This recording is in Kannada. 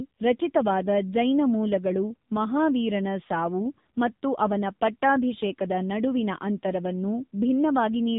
ರಚಿತವಾದ ಜೈನ ಮೂಲಗಳು ಮಹಾವೀರನ ಸಾವು ಮತ್ತು ಅವನ ಪಟ್ಟಾಭಿಷೇಕದ ನಡುವಿನ ಅಂತರವನ್ನು ಭಿನ್ನವಾಗಿ